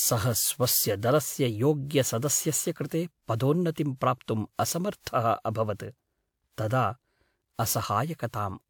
सः स्वस्य दलस्य योग्यसदस्यस्य कृते पदोन्नतिं प्राप्तुं असमर्थः अभवत् तदा असहायकताम्